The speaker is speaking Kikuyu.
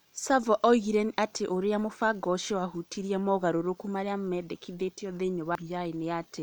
Savwa oigire atĩ ũrĩa mũbango ũcio wahutirie mogarũrũku marĩa mendekithĩtio thĩinĩ wa BBI nĩ atĩ